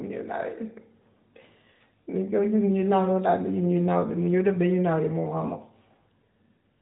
ñuy naawee. Nuŋ koy gis ñuy naaw, noon laa da gis ñuy naaw. Nu ñoo def buñ de naaw moom xaw ma ko.